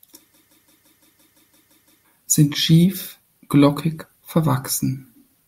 sind schief, glockig verwachsen.